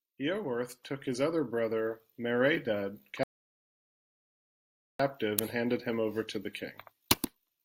Iorwerth took his other brother, Maredudd, captive and handed him over to the king.